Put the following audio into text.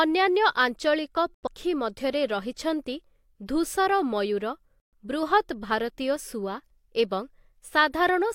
ଅନ୍ୟାନ୍ୟ ଆଞ୍ଚଳିକ ପକ୍ଷୀ ମଧ୍ୟରେ ରହିଛନ୍ତି ଧୂସର ମୟୂର, ବୃହତ୍‌ ଭାରତୀୟ ଶୁଆ ଏବଂ ସାଧାରଣ